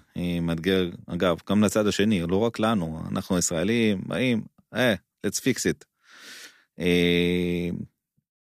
אה, מאתגר, אגב, גם לצד השני, לא רק לנו, אנחנו ישראלים, באים, אה, hey, let's fix it. אה,